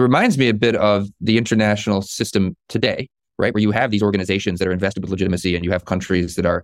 reminds me a bit of the international system today, right, where you have these organizations that are invested with legitimacy, and you have countries that are